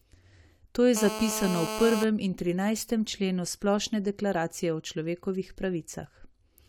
To je zapisano v prvem in trinajstem členu Splošne deklaracije o človekovih pravicah.